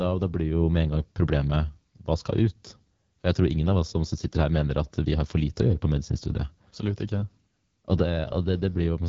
da, da, blir jo med en gang problemet hva skal ut? For jeg tror ingen av oss som sitter her mener at vi har for lite å gjøre på medisinstudiet. Absolutt ikke. Og det, og det, det blir jo en